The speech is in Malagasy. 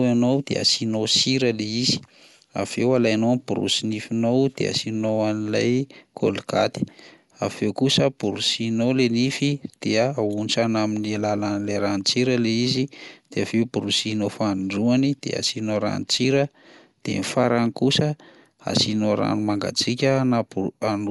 ianao dia asianao sira le izy, avy eo alainao ny borosy nifinao dia asianao an'ilay côlgaty, avy eo kosa borosianao lay nify dia ahontsana amin'ny alalan'lay ranon-tsira lay izy de avy eo borosianao fanindroany de asianao ranon-tsira, de ny farany kosa asianao rano mangatsiaka anaboro-